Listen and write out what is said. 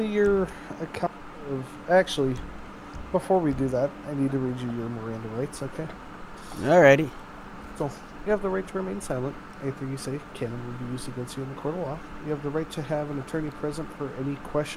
your account of... Actually, before we do that, I need to read you your Miranda rights, okay? Alrighty. So, you have the right to remain silent. Anything you say can and will be used against you in the court of law. You have the right to have an attorney present for any question.